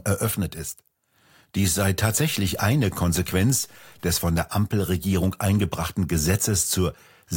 eröffnet ist. Dies sei tatsächlich eine Konsequenz des von der Ampelregierung eingebrachten Gesetzes zur